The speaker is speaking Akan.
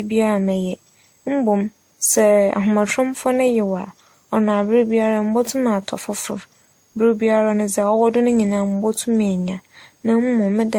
biribiara mebɛyɛ mbom sɛ ahomatromfo no yew a, aber biara mobotum atͻ fofor, ber biara dza ͻwͻ do no mobotum enya na mbom me dan